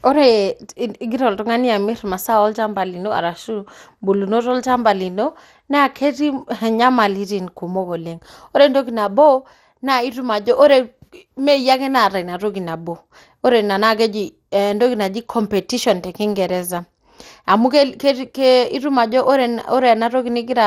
Ore igira oltung'ani amirr imasaa ilchamba lino ashuu bulunot ilchamba lino naa ketii nyamalitin kumok oleng. Ore entoki nabo naa meyie ake naata inatoki nabo. Ore ina naa keji competition te kingeresa amuu itum ajo ore ena toki nigira